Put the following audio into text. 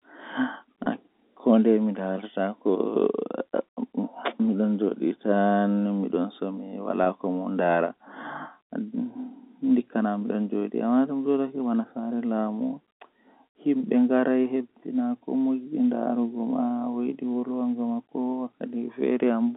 fande nden asakkina gerede ma haa nder a acca geraade man dolla dolla dolla jei wakkati sedda jam